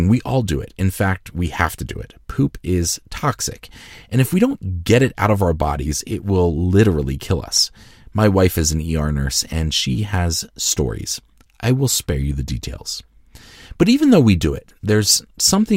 we all do it. In fact, we have to do it. Poop is toxic. And if we don't get it out of our bodies, it will literally kill us. My wife is an ER nurse, and she has stories. I will spare you the details. But even though we do it, there's something